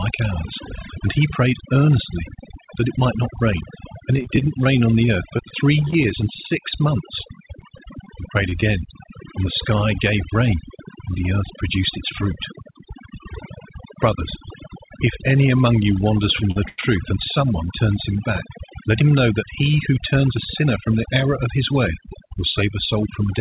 like ours, and he prayed earnestly that it might not rain, and it didn't rain on the earth for three years and six months. He prayed again, and the sky gave rain, and the earth produced its fruit. Brothers, if any among you wanders from the truth and someone turns him back, let him know that he who turns a sinner from the error of his way will save a soul from